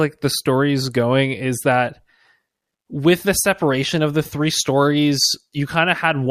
like the story's going is that with the separation of the three stories, you kind of had